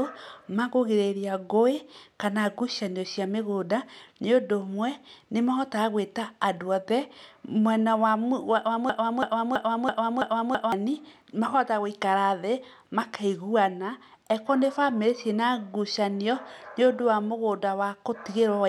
makũgĩrĩrĩria ngũĩ kana gũcanio cia mĩgũnda, nĩ ũndũ ũmwe nĩ mahotaga gwĩta andũ othe mwena wa makahota gũikara thĩ makaigũana angĩkorwo nĩ bamĩrĩ ciĩna ngũcanio nĩ ũndũ wa mũgũnda wa gũtigĩrwo wa